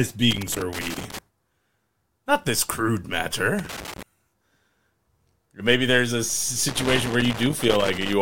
beings are we. Not this crude matter. Maybe there's a situation where you do feel like you